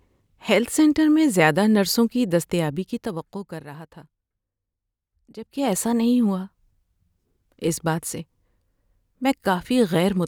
health centre میں زیادہ نرسوں کی دستیابی کی توقع کر رہا تھا، جب کہ ایسا نہیں ہوا، اس بات سے میں کافی غیر